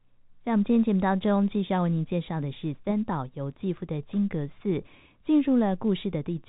在我们今天节目当中，继续要为您介绍的是三岛由纪夫的《金阁寺》进入了故事的第